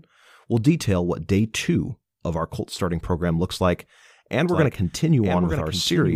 We'll detail what day two of our colt starting program looks like, and we're going to continue on with our series